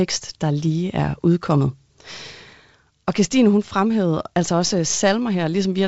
tekst, der lige er udkommet. Og Christine, hun fremhævede altså også øh, salmer her, ligesom vi har